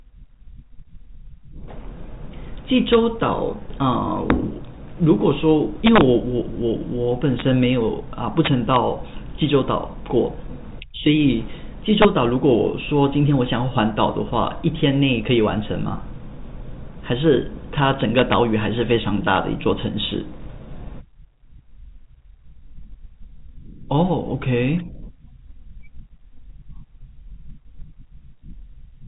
济州岛啊、呃如果说因为我我我我本身没有啊、呃不曾到济州岛过，所以济州岛如果我说今天我想要环岛的话，一天内可以完成吗？还是它整个岛屿还是非常大的一座城市？哦，OK，